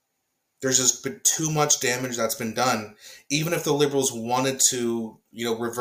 There's just been too much damage that's been done. Even if the liberals wanted to, you know, reverse